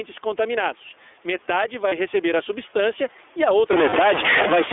contaminados. Metade vai receber a substância e a outra metade vai ser